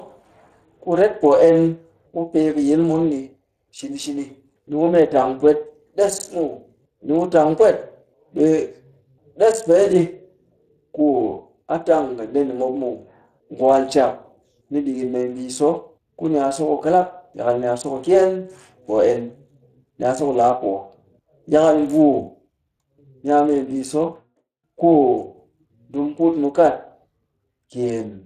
ku re poo en mop pee kɨ yil mun ni shini shini. Niku mee tang pwet ɗess muw. Niku tang pwet. Ɓe ɗess pee ɗi ku a tang kɨ ndeni mop muw. Ngwakal cak, ni ɗikin mee mbii so ku ni a so ku kɨlak, yakal ni a so ku kyeen poo en. Ni a so ku laapoo. Yakal mvuu, ni a mee mbii so ku ndi mu put mu kat kyeen,